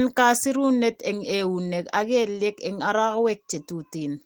kasirunet en eunek ak kelyek en arawek chetuten